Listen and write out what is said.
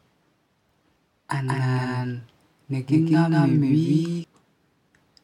anan nekinomebiik